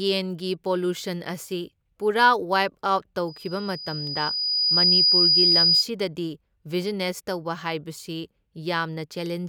ꯌꯦꯟꯒꯤ ꯄꯣꯄꯨꯁꯟ ꯑꯁꯤ ꯄꯨꯔꯥ ꯋꯥꯏꯞ ꯑꯥꯎꯠ ꯇꯧꯈꯤꯕ ꯃꯇꯝꯗ ꯃꯅꯤꯄꯨꯔꯒꯤ ꯂꯝꯁꯤꯗꯗꯤ ꯕꯤꯖꯤꯅꯦꯁ ꯇꯧꯕ ꯍꯥꯏꯕꯁꯤ ꯌꯥꯝꯅ ꯆꯦꯂꯦꯟꯖꯤꯡ